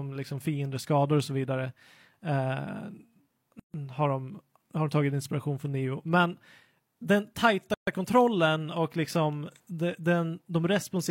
som liksom fiender, skador och så vidare eh, har, de, har de tagit inspiration från Neo. Men den tajta kontrollen och liksom de, den, de responsiva